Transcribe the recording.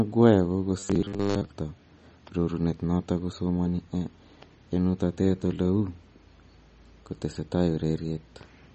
Maguire kogosir koyakta rorunet noton kosomoni en utatet ole uu kotesetai ureriet.